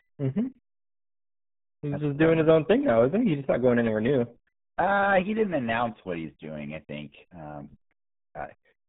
Mm-hmm. He's That's just doing his own thing now, isn't he? He's not going anywhere new. Uh, he didn't announce what he's doing, I think. Um, uh,